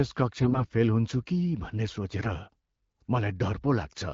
यस कक्षामा फेल हुन्छु कि भन्ने सोचेर मलाई डर पो लाग्छ।